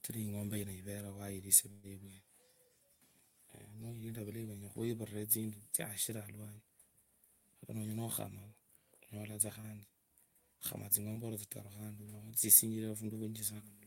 kachire ing’ombe yino iverewa yayilisia tsisatsa tsesi niwakhatsilinda